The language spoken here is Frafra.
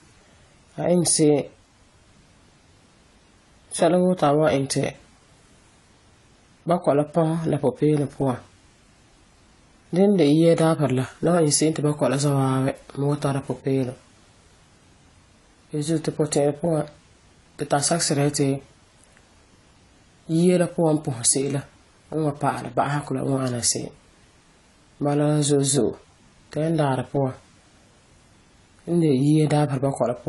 iŋɛ se'em, sɛla woo ti a wan ti bakɔi la pɔsɛ la pupeelum puan. Dini n de yia dabeserɛ la, la wan iŋɛ se'em ti bakɔi la za'a waabi wan tara pupeelum. Beni zuo tu puti'irɛ puan, tu tari sake sira yeti yia puan la n pɔsɛ se'em n wan pa'alɛ ba'asegɔ la n wan ana se'em. Bala la zo'e zo'e Tɛnidaarɛ puan n de yiadabeserɛ bakɔi